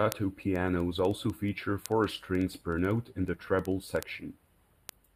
Borgato pianos also feature four strings per note in the treble section.